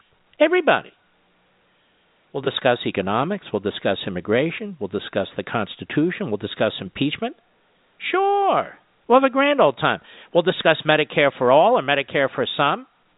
everybody. We'll discuss economics. We'll discuss immigration. We'll discuss the Constitution. We'll discuss impeachment. Sure. We'll have a grand old time. We'll discuss Medicare for all or Medicare for some.